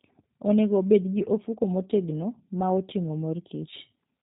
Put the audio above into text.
Onego obed gi ofuko motegno ma oting'o mor kich.